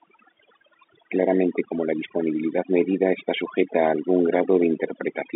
Claramente como la disponibilidad medida está sujeta a algún grado de interpretación.